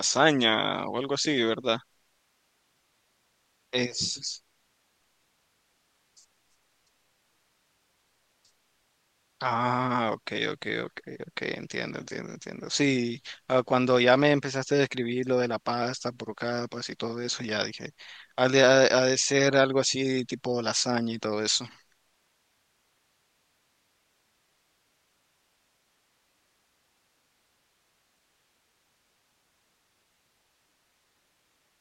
lasaña o algo así, ¿verdad? Es... Ah, ok, ok, ok, ok, entiendo, entiendo, entiendo. Sí, ah, cuando ya me empezaste a describir lo de la pasta por capas y todo eso, ya dije, ha de, ha- de- ha de ser algo así tipo lasaña y todo eso.